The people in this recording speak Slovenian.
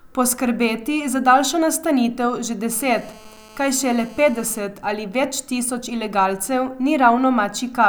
Poskrbeti za daljšo nastanitev že deset, kaj šele petdeset ali več tisoč ilegalcev, ni ravno mačji